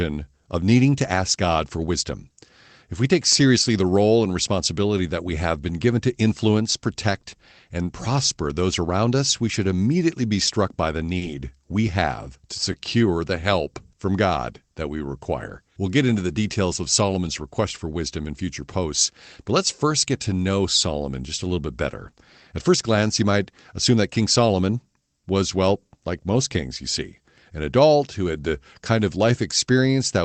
of needing to ask God for wisdom. If we take seriously the role and responsibility that we have been given to influence, protect, and prosper those around us, we should immediately be struck by the need we have to secure the help from God that we require. We'll get into the details of Solomon's request for wisdom in future posts, but let's first get to know Solomon just a little bit better. At first glance, you might assume that King Solomon was, well, like most kings you see, an adult who had the kind of life experience that